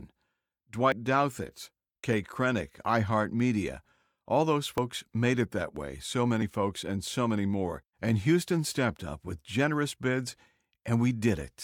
Dwight Douthit, Kay Krennick, iHeartMedia, all those folks made it that way, so many folks and so many more. And Houston stepped up with generous bids, and we did it.